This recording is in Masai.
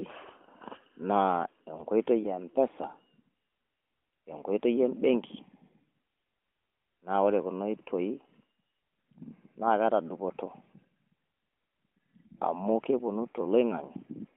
naa enkoitoi empesa, enkoitoi embenki naa ore kuna oitoi naa keeta dupoto amu kepuonu toloingange